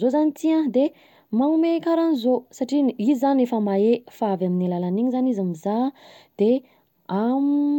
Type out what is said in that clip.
zany ty an, de, manome karanza, satria izy zany efa mahe fa avy amin'ny alalan'niny zany mizaha de